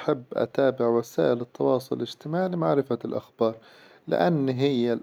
أحب أتابع وسائل التواصل الاجتماعي لمعرفة الأخبار لأن هي